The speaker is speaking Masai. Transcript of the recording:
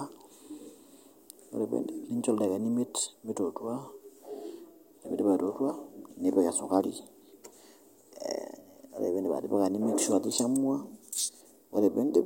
nincho ldakikani imiet meitotua, ore peidip aitotua nipik esukari, ore piindip atipika ni make sure eitotua ore piindip